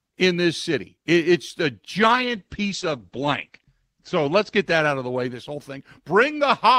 in this city. It, it's a giant piece of blank. So let's get that out of the way. This whole thing. Bring the hop.